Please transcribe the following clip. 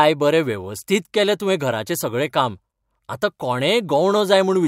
बरें वेवस्थीत केलें तुवें घराचें सगळें काम. आतां कोणेय गवंडो जाय म्हूण